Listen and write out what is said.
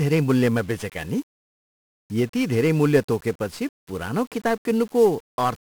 धेरै मूल्यमा बेचेका नि? यति धेरै मूल्य तोकेपछि, पुरानो किताब किन्नुको अर्थ